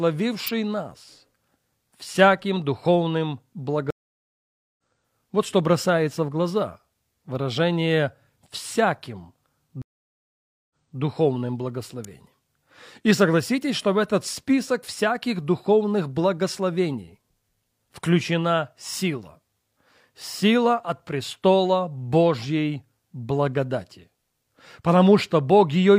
благословивший нас всяким духовным благословением». Вот что бросается в глаза – выражение всяким духовным благословением. И согласитесь, что в этот список всяких духовных благословений включена сила. Сила от престола Божьей благодати. Потому что Бог ее